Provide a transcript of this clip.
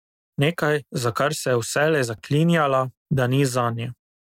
Nekaj, za kar se je vselej zaklinjala, da ni zanjo.